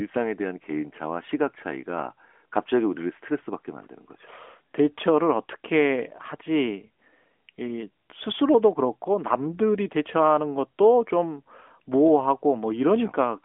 일상에 대한 개인차와 시각 차이가 갑자기 우리를 스트레스 받게 만드는 거죠. 대처를 어떻게 하지 이 스스로도 그렇고 남들이 대처하는 것도 좀 모호하고 뭐 이러니까